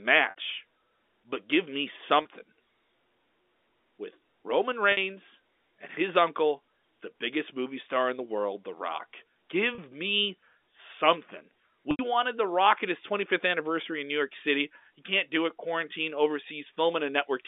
match, but give me something with Roman Reigns and his uncle, the biggest movie star in the world, The Rock. Give me something. We wanted The Rock at his 25th anniversary in New York City. He can't do it. Quarantine overseas, filming a network